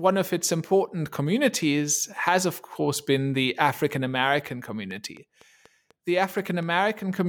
one of its important communities has, of course, been the African American community. The African American